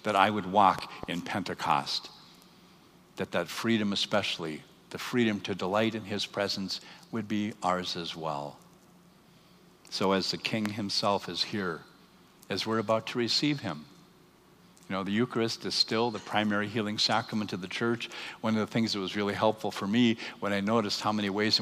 that I would walk in Pentecost that that freedom, especially the freedom to delight in his presence, would be ours as well. So, as the king himself is here, as we're about to receive him, you know, the Eucharist is still the primary healing sacrament of the church. One of the things that was really helpful for me when I noticed how many ways